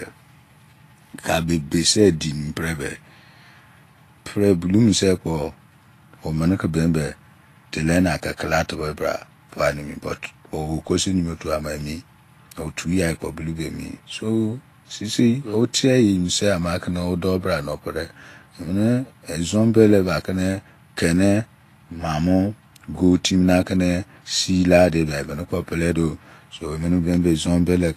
kabo ebe si dinimi pre be pre bulou nisikpo omene ke nake ne kala tubo bra pua nimi but omoko timi otu ama euru otu yai kpo bulou be emi so otie eyiminise amakene odi bra bo pre emi ezon beleka ba kene keni mamo go timi si lane bia emene kpo pile di so emene bemi ezon beleka